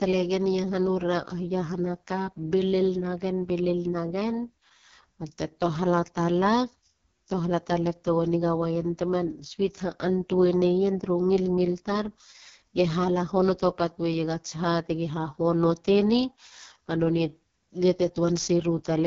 talegen iahana kap. bilil nagen. bilil nagen balte tohala talag. tohala talag. tego niga waien. tema swit ha antueneien turu ngilngil tar. le hala honoto iegats ha. tsia hahonoteni ba lia te tuan siru